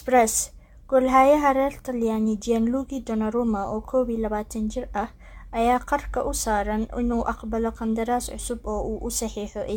(Express) Goolhayaha reer Talyaani Gianluigi Donnarumma, oo kow iyo labatan jir ah, ayaa qarka u saaran inuu aqbalo qandaraas cusub oo uu u saxiixo